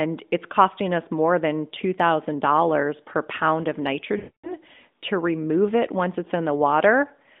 it's costing us more than $2,000 per pound of nitrogen to remove it once it's in the water.